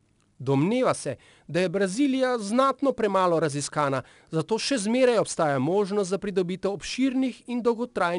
Domneva se, da je Brazilija znatno premalo raziskana, zato še zmeraj obstaja možnost za pridobitev obširnih in dolgotrajnih